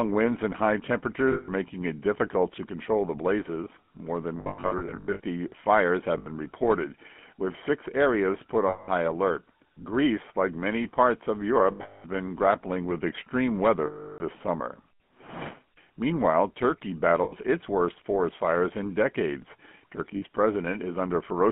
winds and high temperatures making it difficult to control the blazes. More than 150 fires have been reported, with six areas put high alert. Greece, like many parts of Europe, has been grappling with extreme weather this summer. Meanwhile, Turkey battles its worst forest fires in decades. Turkey's president is under ferocious